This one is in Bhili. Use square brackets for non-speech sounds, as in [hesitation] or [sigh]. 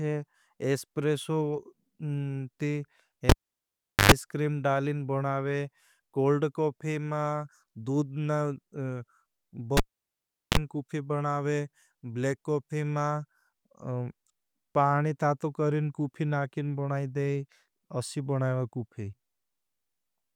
छे, एस्प्रेसो ती, ऐस्क्रीम डालिं बनावे। कोल्ड कोफी मा, दूद बॉरौप कोफी बनावे, बलेक कोफी मा, [hesitation] पानी तातो करिं कोफी नाखिन बनाइ देई, असी बनावा कोफी।